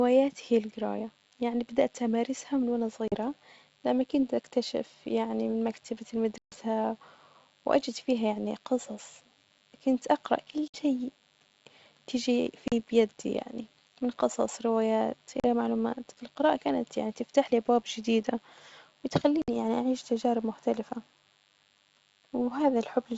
بشخصية الملك عبد العزيز مؤسس المملكة العربية السعودية، أشعر إنها ملهمة